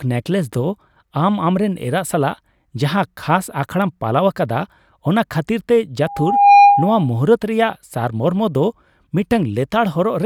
necklace ᱫᱚ ᱟᱢ ᱟᱢᱨᱮᱱ ᱮᱨᱟ ᱥᱟᱞᱟᱜ ᱡᱟᱦᱟᱸ ᱠᱷᱟᱥ ᱟᱠᱷᱲᱟᱢ ᱯᱟᱞᱟᱣ ᱟᱠᱟᱫᱟ ᱚᱱᱟ ᱠᱷᱟᱹᱛᱤᱨᱛᱮ ᱡᱚᱛᱷᱩᱨ, ᱱᱚᱶᱟ ᱢᱩᱦᱩᱨᱛᱚ ᱨᱮᱭᱟᱜ ᱥᱟᱨᱢᱚᱨᱢᱚ ᱫᱚ ᱢᱤᱫᱴᱟᱝ ᱞᱮᱛᱟᱲ ᱦᱚᱨᱚᱜ